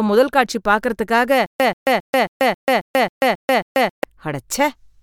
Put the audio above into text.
முதல் காட்சி பார்க்கறதுக்காக அடச்சே.